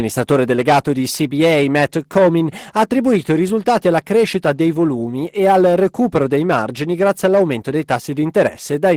L'amministratore delegato di CBA, Matt Comin, ha attribuito i risultati alla crescita dei volumi e al recupero dei margini grazie all'aumento dei tassi di interesse dai